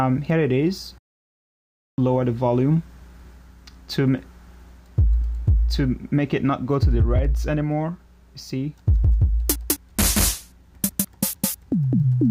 um, here it is. Lower the volume to to make it not go to the reds anymore. You see.